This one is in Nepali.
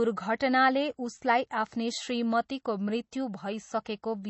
दुर्घटनाले उसलाई आफ्नी श्रीमतीको मृत्यु भइसकेको